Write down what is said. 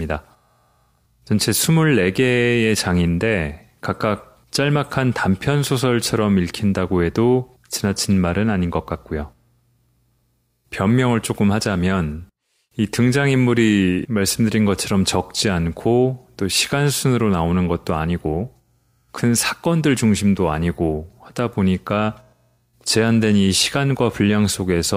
전체 24개의 장인데 각각 짤막한 단편 소설처럼 읽힌다고 해도 지나친 말은 아닌 것 같고요. 변명을 조금 하자면 이 등장인물이 말씀드린 것처럼 적지 않고 또 시간순으로 나오는 것도 아니고 큰 사건들 중심도 아니고 하다 보니까 제한된 이 시간과 분량 속에서